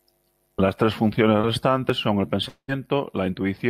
Las tres funciones restantes son el pensamiento, la intuición